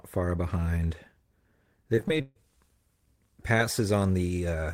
far behind. They've made passes on the uh,